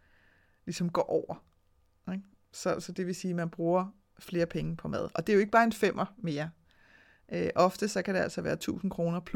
ligesom går over. Ikke? Så, så det vil sige, at man bruger flere penge på mad. Og det er jo ikke bare en femmer mere. Øh, ofte så kan det altså være 1000 kroner